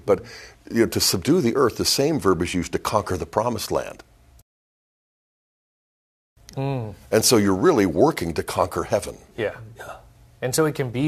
But you know, to subdue the earth, the same verb is used to conquer the promised land. Mm. And so you're really working to conquer heaven. Yeah. yeah. And so it can be